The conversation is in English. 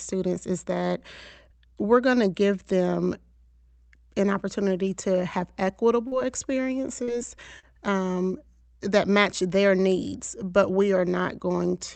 students is that we're going to give them an opportunity to have equitable experiences um, that match their needs, but we are not going